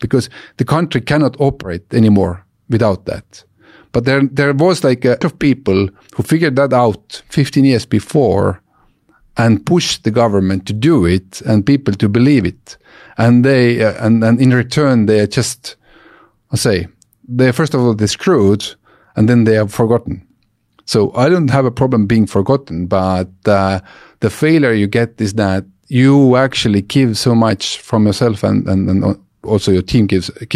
because the country cannot operate anymore without that. But there there was like a, of people who figured that out 15 years before and push the government to do it and people to believe it. And they uh, and, and in return they are just I say they first of all they screwed and then they are forgotten. So I don't have a problem being forgotten, but uh, the failure you get is that you actually give so much from yourself and, and, and also your team gives